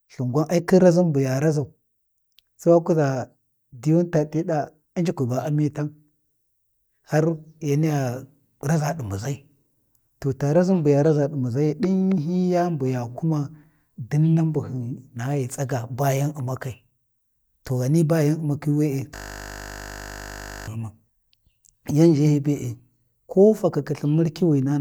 lthin gwan ai khin raʒin bu ya raʒau, Sai wa kuʒa diyuni tati ɗa va u'njiku ba Amitan, har yaniya raʒa di muʒhi, to ta raʒin bu ya raʒa ɗi muʒayi din hyi yani buya kua dinnan bu hyina ghi tsaga ba yan U’makai, to ghani ba yan umakhi we’e to wulthighuma; yan ʒhahiyi be’e, ko fakakhi murkiwinana’a